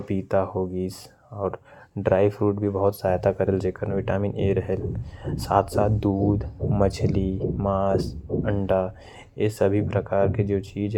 भी बहुत सारा